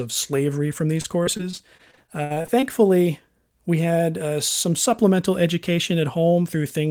of slavery from these courses. Uh, thankfully, we had uh, some supplemental education at home through things